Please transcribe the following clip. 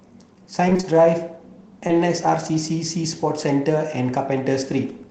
Science Drive N S R C C Sea Sports Centre and Carpenter Street